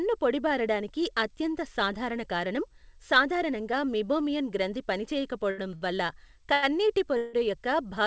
కన్ను పొడిబారడానికి అత్యంత సాధారణ కారణం, సాధారణంగా మీబోమియన్ గ్రంథి పనిచేయకపోవడం వల్ల కన్నీటి పొర యొక్క